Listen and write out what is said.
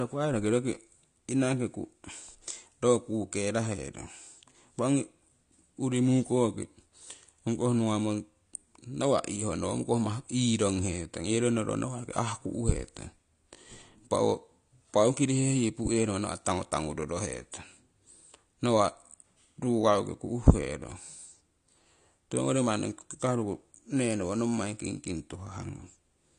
ai roki roki inakiku ro kukeraharong impah ongi urii muukoki ong koh nugnamong nawa' irronghetong, irrongno ro nawa' roki aahku' hetong. Impa owo paukirihe yii pu'yeirimo nawa' tangutanguroro hetong, nawa' ruwoukeiriku uuhuherong. Tiwognori ong kakaruku nenowo nommai kingking tuhahgnung